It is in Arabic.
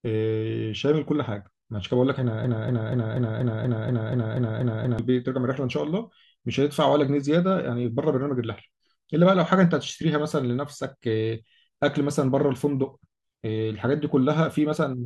آه، شامل كل حاجه ما عشان كده بقول لك احنا البيت ترجع من الرحله ان شاء الله مش هتدفع ولا جنيه زياده يعني بره برنامج الرحله الا بقى لو حاجه انت هتشتريها مثلا لنفسك آه، اكل مثلا بره الفندق آه، الحاجات دي كلها في مثلا